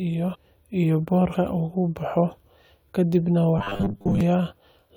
iyo boodhka uga baxo. Kadibna waxaan gooyaa